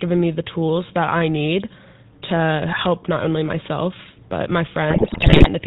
given me the tools that I need to help not only myself but my friends and the